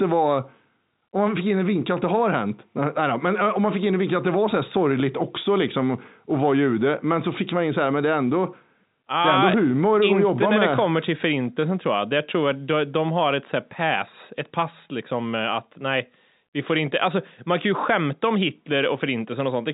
det var om man fick in en vinkel att det har hänt. Nej, men eh, om man fick in en vinkel att det var så här sorgligt också liksom att vara jude. Men så fick man in så här, men det är ändå, ah, det är ändå ah, humor att jobba med. Inte när det kommer till förintelsen tror jag. Där tror jag de, de har ett så här pass, ett pass liksom eh, att nej, vi får inte, alltså man kan ju skämta om Hitler och förintelsen och sånt, det